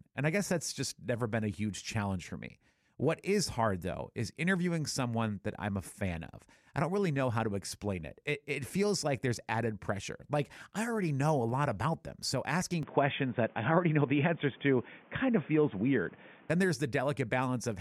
And I guess that's just never been a huge challenge for me. What is hard, though, is interviewing someone that I'm a fan of. I don't really know how to explain it. It, it feels like there's added pressure. Like, I already know a lot about them. So asking questions that I already know the answers to kind of feels weird. Then there's the delicate balance of